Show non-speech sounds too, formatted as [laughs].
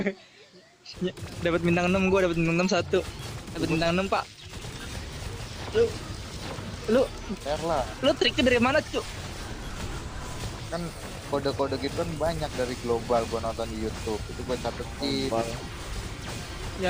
dapat bintang [laughs] 6 gue dapat bintang 6 satu dapat bintang 6 pak lu lu Erla. lu triknya dari mana cu kan kode-kode gitu kan banyak dari global gue nonton di YouTube itu gue catetin Ya